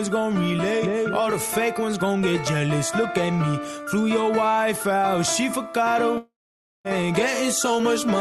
gon' relate. All the fake ones gon' get jealous. Look at me, flew your wife out. She forgot her band. Getting so much